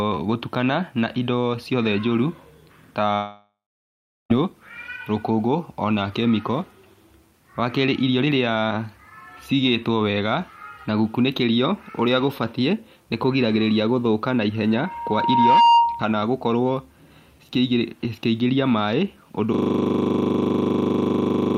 gũtukana na indo ciothe njũru ta igunyũ, rũkũngũ ona chemical, wa kerĩ irio rĩrĩa cigĩtwo wega na gũkunĩkĩrio ũrĩa gũbatiĩ nĩkũgiragĩrĩria gũthũka naihenya kwa irio, kana gũkorwo cikĩi cĩkĩingĩria maĩ, ũndũ